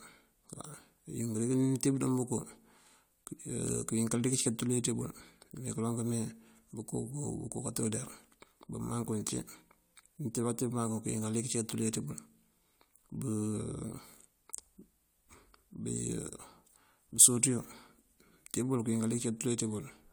Yunk dí këtíb dun bëko këwín kalik cí katule ţí bul, këmee kaloŋ këmee bëko kate udeyar. Bëmankum cí mëntíb bá këtíb këwín kalik cí katule ţí bul. bësoţiyo mëntíb këwín kalik cí katule ţí bul